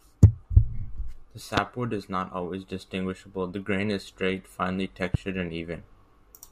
The sapwood is not always distinguishable The grain is straight, finely textured and even.